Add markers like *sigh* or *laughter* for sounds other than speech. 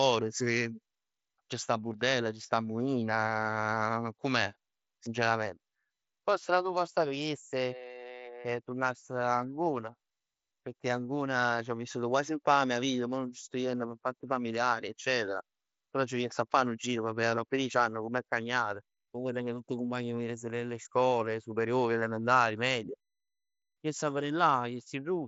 loro, se ci sta burdell, se ci sta ammuina, *hesitation* comm'è sincerament. Forse n'atu post addo jess è, *hesitation* turnass 'a Ancona pecchè Ancona c'ho vissuto quasi tutta la mia vita e mo nun c' sto jenn p' fatti familiari, eccetera. Però c' jess a fa nu gir p' verè aropp diec anni comm è cagnat. O comunque teng tutt 'e cumpagn meje d' 'e scole, 'e superiori, elementari, medie. Jess 'a verè là, jess in Russia.